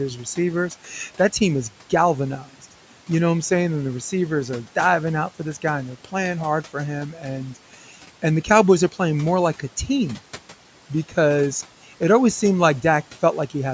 his receivers. That team is galvanized. You know what I'm saying? And the receivers are diving out for this guy and they're playing hard for him. And and the Cowboys are playing more like a team because it always seemed like Dak felt like he had